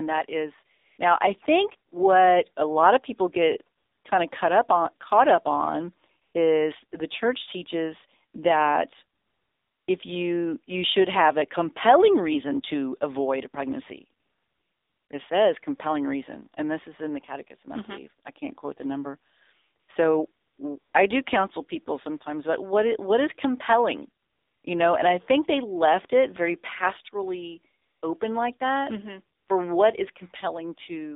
And that is now I think what a lot of people get kind of cut up on caught up on is the church teaches that if you you should have a compelling reason to avoid a pregnancy. It says compelling reason, and this is in the Catechism, I mm-hmm. believe. I can't quote the number. So I do counsel people sometimes about what is, what is compelling, you know, and I think they left it very pastorally open like that mm-hmm. for what is compelling to